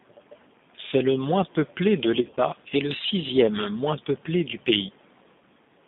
C’est le moins peuplé de l’État et le sixième moins peuplé du pays.